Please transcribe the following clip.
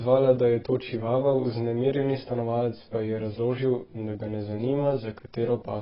odzvala, da je to čivava, vznemirjeni stanovalec pa ji je razložil, da ga ne zanima, za katero